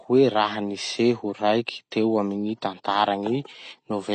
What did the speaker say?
hoe raha-niseho raiky teo amy gny tantaran'i